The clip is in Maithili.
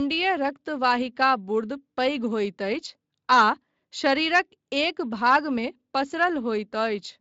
खंडीय रक्तवाहिकार्बुद पैघ होइत अछि आ शरीरक एक भागमे पसरल होइत अछि।